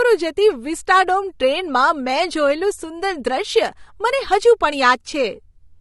જતી વિસ્ટાડોમ ટ્રેનમાં મેં જોયેલું સુંદર દૃશ્ય મને હજુ પણ યાદ છે.